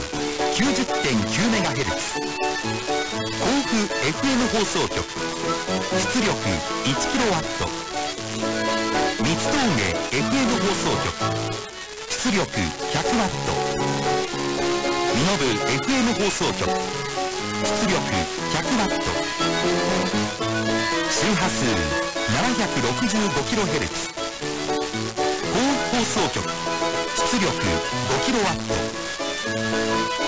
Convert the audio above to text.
90.9MHz 甲府 FM 放送局出力 1kW 三峠 FM 放送局出力 100W ミノブ FM 放送局出力 100W 周波数 765kHz 甲府放送局出力 5kW